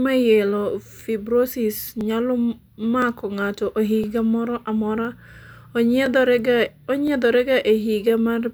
Myelofibrosis nyalo mako ng'ato e higa moro amora, onyiedhore ga e higa mar